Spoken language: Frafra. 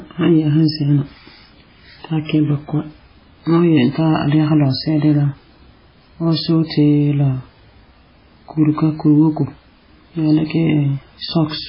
san yɛ'ɛsa mam zi'an na ti a ka bakɔi. Ma wan yele e ti a dɛgesɛ lɔgesi'a de la ɔɔrɔ soote, la kurega, kurewoko. Nyaa dikɛ socks